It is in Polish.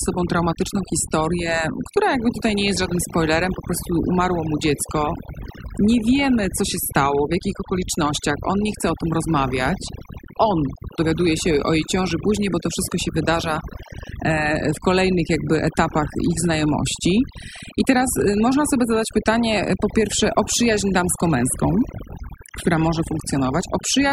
sobą traumatyczną historię, która jakby tutaj nie jest żadnym spoilerem, po prostu umarło mu dziecko. Nie wiemy, co się stało, w jakich okolicznościach. On nie chce o tym rozmawiać. On dowiaduje się o jej ciąży później, bo to wszystko się wydarza E, w kolejnych jakby etapach ich znajomości. I teraz y, można sobie zadać pytanie y, po pierwsze o przyjaźń damsko-męską, która może funkcjonować, o przyjaźń,